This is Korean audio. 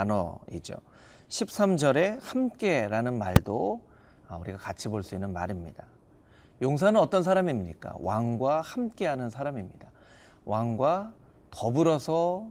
단어이죠. 13절에 함께라는 말도 아, 우리가 같이 볼 수 있는 말입니다. 용사는 어떤 사람입니까? 왕과 함께하는 사람입니다. 왕과 더불어서